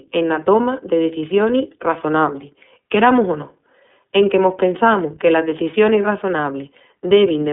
ena toma de decisionis razonablis, queramus o no. Enque mos pensamus que las decisionis razonablis devin de